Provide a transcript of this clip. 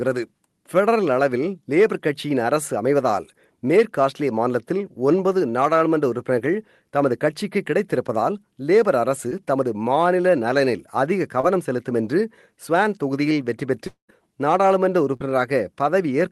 federal அளவில் labour கட்சியின் அரசு அமைவதால் மேற்கு ஆஸ்திரேலிய மாநிலத்தில் ஒன்பது நாடாளுமன்ற உறுப்பினர்கள் தமது கட்சிக்கு கிடைத்திருப்பதால் லேபர் அரசு தமது மாநில நலனில் அதிக கவனம் செலுத்தும் என்று ஸ்வான் தொகுதியில் வெற்றி பெற்று நாடாளுமன்ற உறுப்பினராக பதவி